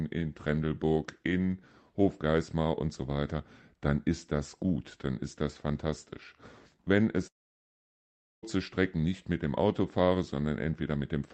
in Trendelburg, in Hofgeismar und so weiter, dann ist das gut, dann ist das fantastisch. Wenn es kurze Strecken nicht mit dem Auto fahre, sondern entweder mit dem